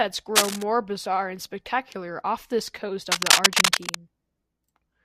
grow more bizarre and spectacular off this coast of the Argentine.